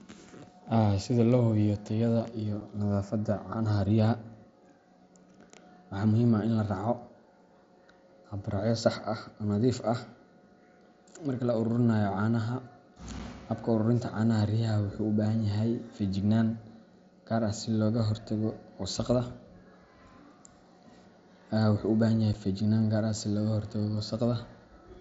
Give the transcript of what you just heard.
Si loo hubiyo tayada iyo nadaafadda canaha riyaha, waxaa muhiim ah in la raaco habraacyo sax ah oo nadiif ah marka la ururinayo caanaha. Habka ururinta caanaha riyaha wuxuu u baahan yahay feejignaan gaar ah si looga hortago wasakhda,